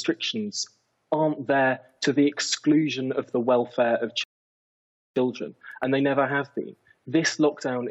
restrictions aren't there to the exclusion of the welfare of children, and they never have been. This lockdown